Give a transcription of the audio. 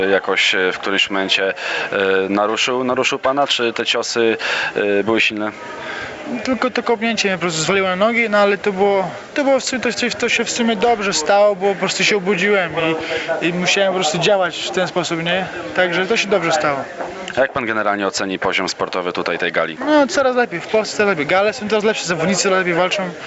jakoś e, w którymś momencie naruszył, naruszył Pana, czy te ciosy były silne? Tylko to kopnięcie mnie po prostu zwaliło na nogi, no ale to było, to, było w sumie, to, to się w sumie dobrze stało, bo po prostu się obudziłem i, i musiałem po prostu działać w ten sposób, nie? Także to się dobrze stało. A jak pan generalnie oceni poziom sportowy tutaj tej gali? No coraz lepiej, w Polsce coraz lepiej. Gale są coraz lepsze, zawodnicy coraz lepiej walczą.